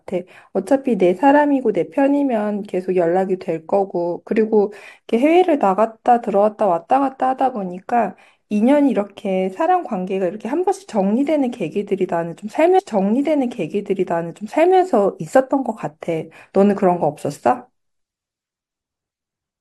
어차피 내 사람이고 내 편이면 계속 연락이 될 거고. 그리고 이렇게 해외를 나갔다 들어왔다 왔다 갔다 하다 보니까 인연이 이렇게 사람 관계가 이렇게 한 번씩 정리되는 계기들이 나는 좀 살면서 있었던 것 같아. 너는 그런 거 없었어?